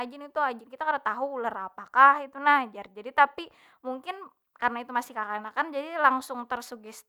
ajin itu ajin, kita kada tahu ular apakah itu nah, jar. Jadi tapi, mungkin karana itu masih kakanakan jadi langsung tersugesti